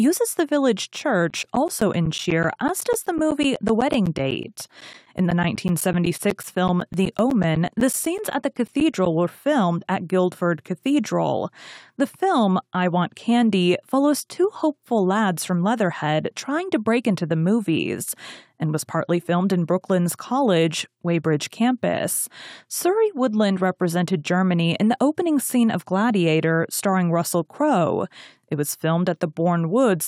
uses the village church, also in Shere, as does the movie The Wedding Date. In the 1976 film The Omen, the scenes at the cathedral were filmed at Guildford Cathedral. The film, I Want Candy, follows two hopeful lads from Leatherhead trying to break into the movies and was partly filmed in Brooklands college, Weybridge campus. Surrey Woodland represented Germany in the opening scene of Gladiator, starring Russell Crowe. It was filmed at the Bourne Woods